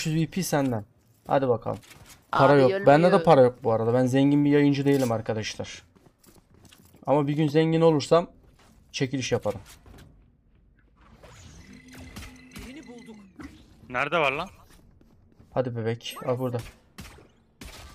VP senden. Hadi bakalım. Para Abi, yok. Ölmüyor. Bende de para yok bu arada. Ben zengin bir yayıncı değilim arkadaşlar. Ama bir gün zengin olursam çekiliş yaparım. Nerede var lan? Hadi bebek. Al burada.